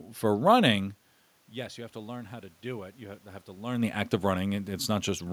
for running, yes, you have to learn how to do it. You have to learn the act of running. It's not just